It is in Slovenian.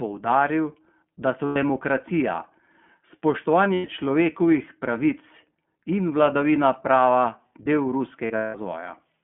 poudaril, da so demokracija, spoštovanje človekovih pravic in vladavina prava del ruskega razvoja.